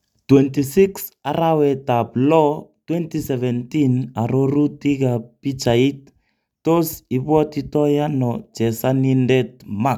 26 arawet ab loo 2017 arorutik ab pichait, tos ibwotitoi ano chesanindet Mark?